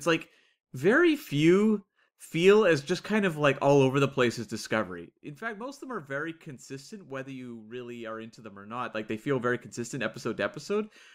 like very few feel as just kind of like all over the place as Discovery. In fact, most of them are very consistent, whether you really are into them or not. Like they feel very consistent episode to episode.